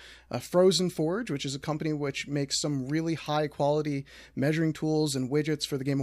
a uh, Frozen Forge, which is a company which makes some really high quality measuring tools and widgets for the game of